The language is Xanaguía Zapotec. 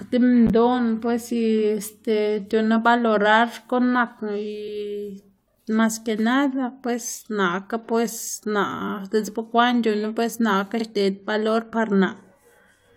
deminndoꞌná pues y este c̲h̲unn‑ná valorar xkuꞌn nakná y mas que nada pues, naꞌka pues naꞌ diꞌtse bukwaꞌn c̲h̲unn‑ná pues naꞌka xded valor par naꞌ.